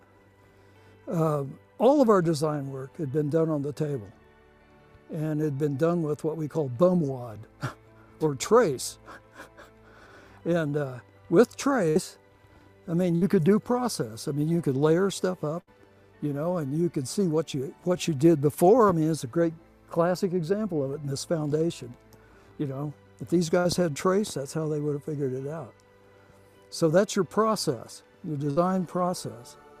uh, all of our design work had been done on the table and had been done with what we call bumwad or trace. and uh, with trace, I mean, you could do process. I mean, you could layer stuff up, you know, and you could see what you what you did before. I mean, it's a great classic example of it in this foundation. You know, if these guys had trace, that's how they would have figured it out. So that's your process the design process.